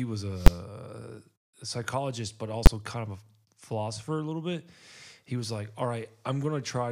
was a, a psychologist, but also kind of a philosopher a little bit, he was like, "All right, I'm going to try